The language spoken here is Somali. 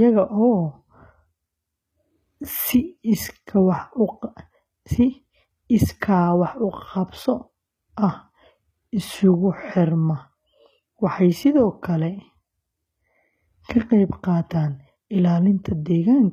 iyagoo si iskaa-wax-u-qabso ah iskugu xirma. Waxay sidoo kale ka qayb qaataan ilaalinta deegaanka,